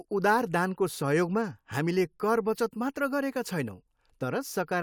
उदार दानको सहयोगमा हामीले कर बचत मात्र गरेका छैनौँ तर